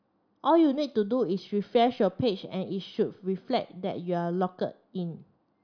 all you need to do is refresh your page and it should reflect that you are logged in